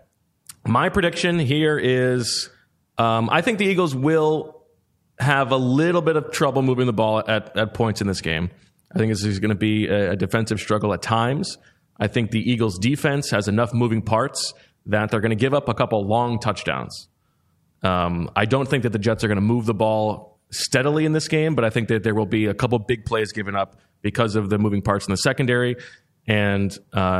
my prediction here is um, I think the Eagles will have a little bit of trouble moving the ball at, at points in this game. I think this is going to be a, a, defensive struggle at times. I think the Eagles' defense has enough moving parts that they're going to give up a couple long touchdowns. Um, I don't think that the Jets are going to move the ball steadily in this game, but I think that there will be a couple big plays given up because of the moving parts in the secondary and uh,